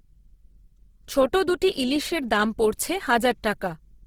ছোট দু’টি ইলিশের দাম পড়ছে হাজার টাকা!